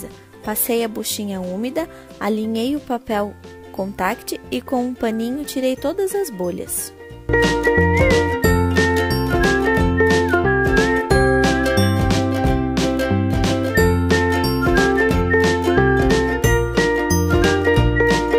Passei a buchinha úmida, alinhei o papel contact e com um paninho tirei todas as bolhas.